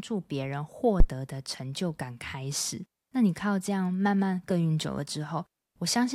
助别人获得的成就感开始。那你靠这样慢慢耕耘久了之后，我相信